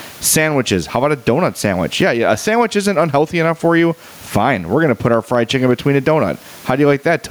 Sandwiches. How about a donut sandwich? Yeah, yeah, a sandwich isn't unhealthy enough for you. Fine, we're gonna put our fried chicken between a donut. How do you like that,